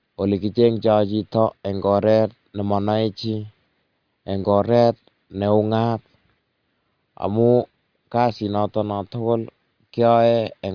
olekijengtoi jito eng koret nemonoe jii, eng koret neungat amuu, kasi notok tuguk keyoe eng